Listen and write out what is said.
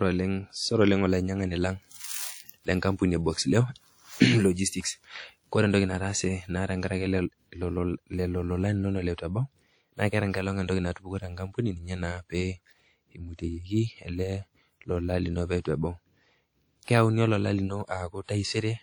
oleng, sore oleng olainyang'ani lang le nkampuni e Boxleo logistics. Kore entoki nataasa tenkarake lelo lolan linono letu ebau, naa eata nkaiolong entoki natupukuo tenkampuni, ninye naa pee eimutiyieki ele lola lino pee eitu ebau. Keyaunu olola lino taisere